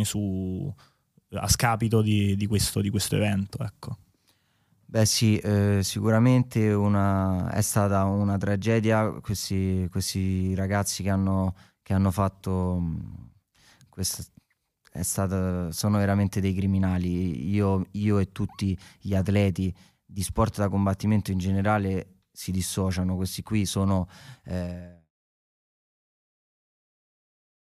su, a scapito di, di, questo, di questo evento. Ecco. Beh sì, eh, sicuramente una, è stata una tragedia questi, questi ragazzi che hanno, che hanno fatto mm, questa, stato, sono veramente dei criminali. Io, io, e tutti gli atleti di sport da combattimento in generale si dissociano, questi qui sono eh, dei criminali e